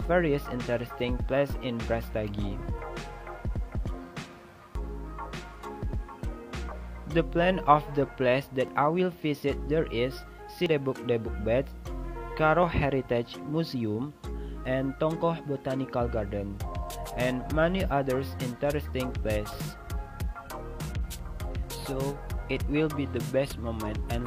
various interesting places in Brastagi. The plan of the place that I will visit there is Sidebuk Debuk Bed, Karo Heritage Museum, and Tongkoh Botanical Garden, and many others interesting places. So, it will be the best moment and